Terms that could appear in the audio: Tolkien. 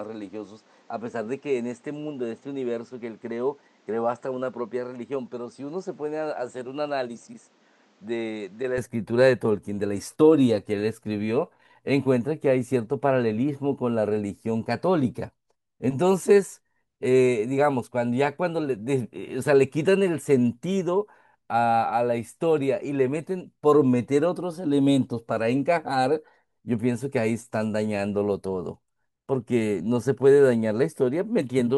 religiosos, a pesar de que en este mundo, en este universo que él creó, creó hasta una propia religión, pero si uno se pone a hacer un análisis de, de la escritura de Tolkien, de la historia que él escribió, encuentra que hay cierto paralelismo con la religión católica. Entonces, eh, digamos, cuando ya cuando le, des- eh, o sea, le quitan el sentido a, a la historia y le meten por meter otros elementos para encajar, yo pienso que ahí están dañándolo todo, porque no se puede dañar la historia metiendo